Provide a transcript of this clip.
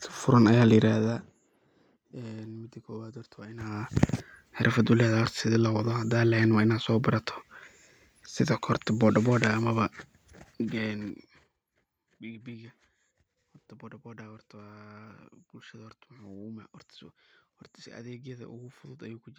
furan ayaa layirahda oo waa inaa qibrad u ledahay oo so barataa sidhaa lo wadaa. Bodabodaga ama pikipikiga horta bulshada oo adegyada ugu adag ayu kujiraa,